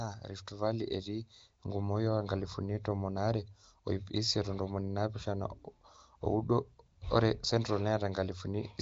naa rift valley etii enkumoi aa inkalifuni tomon aare o ip isiet ontomoni naapishana ooudo ore central neeta inkalifuni